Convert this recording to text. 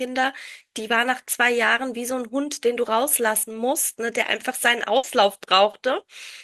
Kinder. Die war nach zwei Jahren wie so ein Hund, den du rauslassen musst, ne, der einfach seinen Auslauf brauchte.